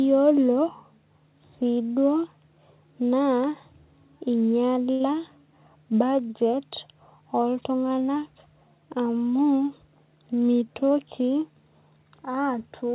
Iyiolo sii duo inyala budget oo. Ltung'ana amu mitoki atum